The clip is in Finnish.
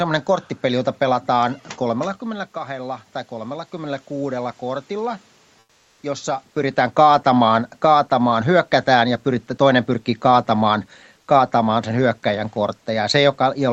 semmoinen korttipeli, jota pelataan 32 tai 36 kortilla – jossa pyritään kaatamaan, kaatamaan hyökkätään ja pyritte toinen pyrkii kaatamaan, kaatamaan sen hyökkäjän kortteja. Se, joka, jolle